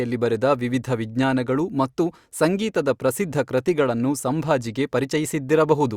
ಬರೆದ ವಿವಿಧ ವಿಜ್ಞಾನಗಳು ಮತ್ತು ಸಂಗೀತದ ಪ್ರಸಿದ್ಧ ಕೃತಿಗಳನ್ನು ಸಂಭಾಜಿಗೆ ಪರಿಚಯಿಸಿದ್ದಿರಬಹುದು.